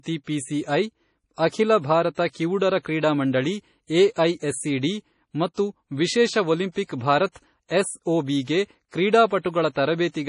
PCI, ಅಖಿಲ ಭಾರತ ಕಿವುಡರ ಕ್ರೀಡಾ ಮಂಡಳಿ ಎಐಎಸ್ಸಿಡಿ ಮತ್ತು ವಿಶೇಷ ಒಲಿಂಪಿಕ್ ಭಾರತ್ ಎಸ್ಒಬಿ ಗೆ ಕ್ರೀಡಾಪಟುಗಳ ತರಬೇತಿಗಾಗಿ